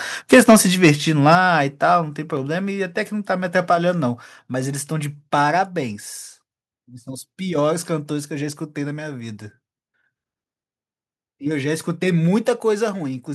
porque eles estão se divertindo lá e tal, não tem problema, e até que não tá me atrapalhando, não. Mas eles estão de parabéns. Eles são os piores cantores que eu já escutei na minha vida. E eu já escutei muita coisa ruim, inclusive